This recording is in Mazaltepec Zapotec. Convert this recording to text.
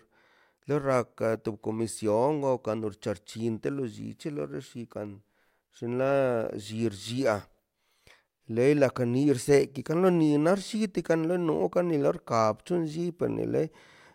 le rrakaꞌ to comisión wokan dorcha rchinten lozichen lo resikan sinla sirzia le la canirse kika nani narsi tikalenokaꞌ nilarkab tun zibenele